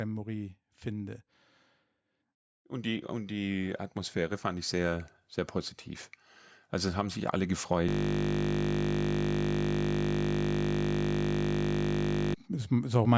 Jamboree finde. Und die, und die Atmosphäre fand ich sehr, sehr positiv. Also es haben sich alle gefreut, ist, ist, auch mein